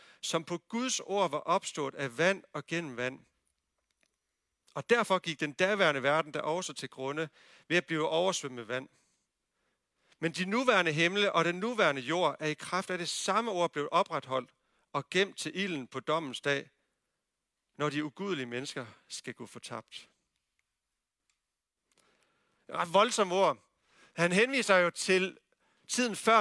som på Guds ord var opstået af vand og gennem vand. Og derfor gik den daværende verden der også til grunde ved at blive oversvømmet med vand. Men de nuværende himle og den nuværende jord er i kraft af det samme ord blevet opretholdt og gemt til ilden på dommens dag, når de ugudelige mennesker skal gå fortabt. Ret voldsomt ord. Han henviser jo til tiden før